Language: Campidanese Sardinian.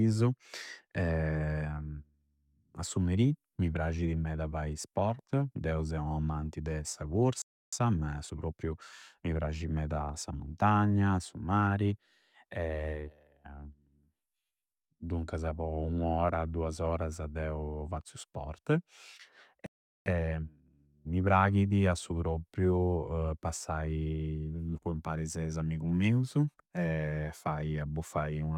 A su meri, mi prascidi meda fai sport, deu seu u amanti de sa cursa, ma a su propriu mi prasci meda sa montagna, su mari duncasa po u ora, duas orasa deu fazzu sport. Mi praghidi a su propriu passai imparisi a is amigus miusu fai, a buffai ua